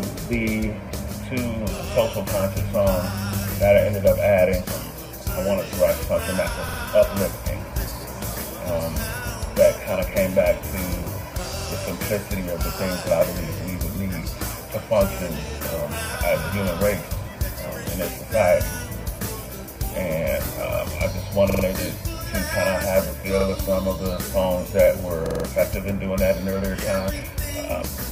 the two social conscious songs that I ended up adding, I wanted to write something that was uplifting. Um, that kind of came back to the simplicity of the things that I believe we would need to function um, as a human race um, in this society. And um, I just wanted to kind of have a feel of some of the songs that were effective in doing that in earlier times.